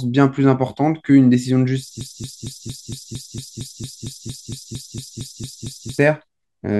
bien plus importante qu'une décision de justice. Angleterre, euh,